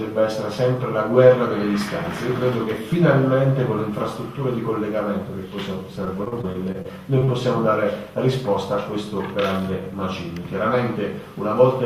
debba essere sempre la guerra delle distanze, io credo che finalmente con le infrastrutture di collegamento che poi servono quelle, noi possiamo dare risposta a questo grande macigno. Chiaramente una volta